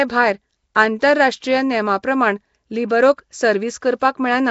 भायर, आंतरराष्ट्रीय नेमां प्रमाण लिबरोक सर्व्हिस करपाक मेळना.